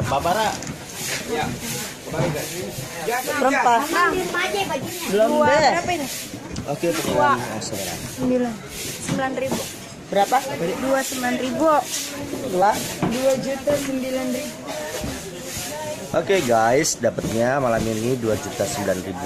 Barbara. Belum Oke, sembilan. Sembilan. ribu. Berapa? Dua sembilan ribu. Dua. Dua juta sembilan ribu. Oke okay guys, dapatnya malam ini dua juta sembilan ribu,